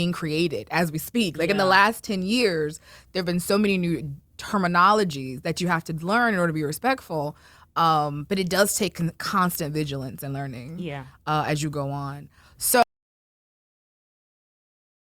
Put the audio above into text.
being created as we speak. Like yeah. in the last ten years, there have been so many new terminologies that you have to learn in order to be respectful. Um, but it does take con- constant vigilance and learning. Yeah. Uh, as you go on, so